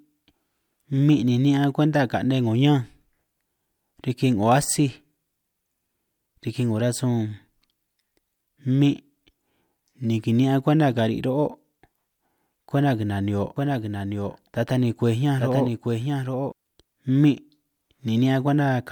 mmi' ni ni'ñan kwenta kane 'ngo ñanj riki 'ngo atsij, riki 'ngo rasun, mmi' ni kini'ñan kwenta kari' ro'o', kwenta kinani'hio', ta taj ni kwej ñanj ro'o', mmi' ni ni'ñan kwenta